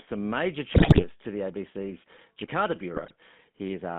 some major changes to the ABC's Jakarta Bureau. Here's our